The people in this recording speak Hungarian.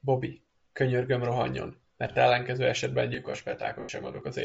Bobby, könyörgöm, rohanjon, mert ellenkező esetben egy lyukas petákot sem adok az